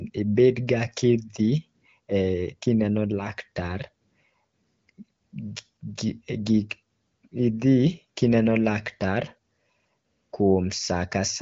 ibed ga ka idhi kineno laktar e gik, idhi kineno laktar kuom sa ka sa